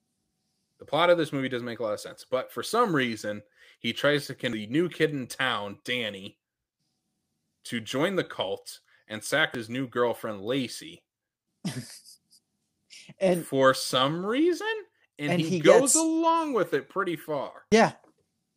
the plot of this movie doesn't make a lot of sense. But for some reason, he tries to convince the new kid in town, Danny, to join the cult and sacrifice his new girlfriend, Lacey. and for some reason, and, and he, he, goes gets... along with it pretty far. Yeah,